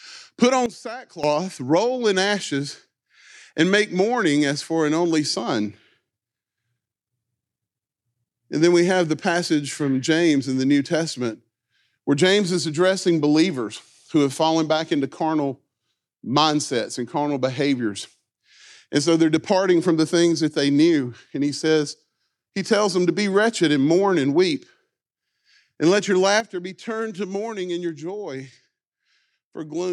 put on sackcloth, roll in ashes, and make mourning as for an only son. And then we have the passage from James in the New Testament where James is addressing believers who have fallen back into carnal mindsets and carnal behaviors. And so they're departing from the things that they knew. And he says, he tells them to be wretched and mourn and weep. And let your laughter be turned to mourning and your joy for gloom.